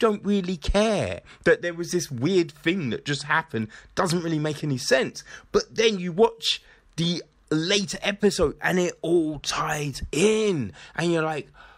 don't really care that there was this weird thing that just happened. Doesn't really make any sense. But then you watch the later episode and it all ties in. And you're like,